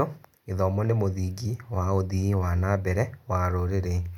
gĩthomo nĩ mũthingi wa ũthii wa na mbere wa rũrĩrĩ.